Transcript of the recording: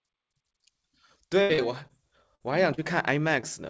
对，我还我还想去看 IMAX 呢，